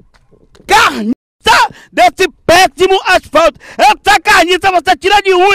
carniça desse péssimo asfalto. Essa carniça você tira de unha.